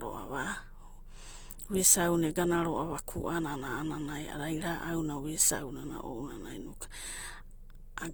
aa. Vuisai ega'raroa kuanana a'ananai a'anana ra'auna vuisaunana ounanai inokuai